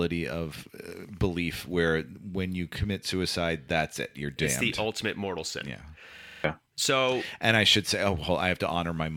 of uh, belief where when you commit suicide that's it, you're damned. It's the ultimate mortal sin. Yeah. Yeah. So, and I should say, oh well, I have to honor my